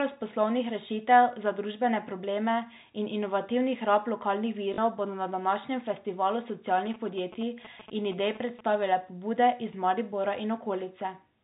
poslovnih rešitev za družbene probleme in inovativnih rab lokalnih virov bodo na današnjem Festivalu socialnih podjetij in idej predstavile pobude iz Maribora in okolice.